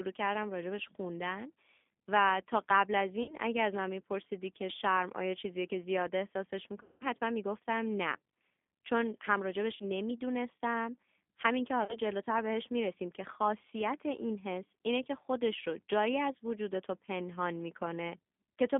کردم راجبش خوندن و تا قبل از این اگه از من میپرسیدی که شرم آیا چیزیه که زیاده احساسش میکنی حتما میگفتم نه چون هم راجبش نمیدونستم همین که حالا جلوتر بهش میرسیم که خاصیت این حس اینه که خودش رو جایی از وجود تو پنهان میکنه که تو